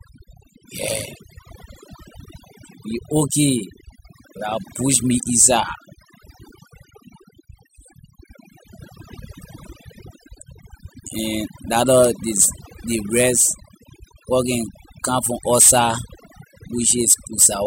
yeah! A can be okay with la bush meat inside and la lor leys ley rice where can come from outside which is pusawa